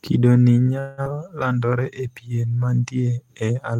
Kido nii nyalo landore e pien mantie ee